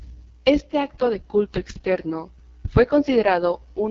Este acto de culto externo, fue considerado un